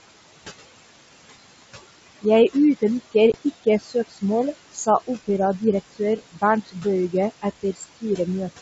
Jeg utelukker ikke søksmål, sa operadirektør Bernt Bauge etter styremøtet